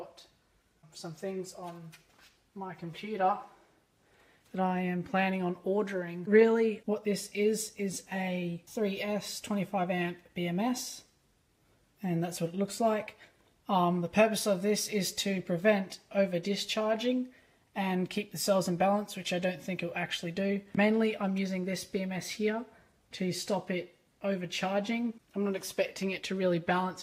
got some things on my computer that I am planning on ordering. Really what this is is a 3S 25 amp BMS and that's what it looks like. Um, the purpose of this is to prevent over discharging and keep the cells in balance which I don't think it will actually do. Mainly I'm using this BMS here to stop it overcharging. I'm not expecting it to really balance